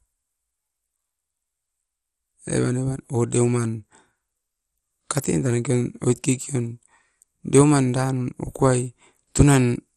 evan-evan o deoman katen tanaken oit kekeon. Deuman dan okuai